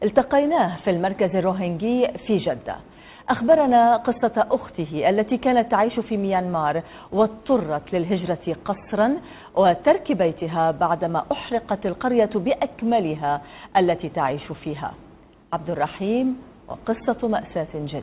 التقيناه في المركز الروهينجي في جدة أخبرنا قصة أخته التي كانت تعيش في ميانمار واضطرت للهجرة قصرا وترك بيتها بعدما أحرقت القرية بأكملها التي تعيش فيها عبد الرحيم وقصة مأساة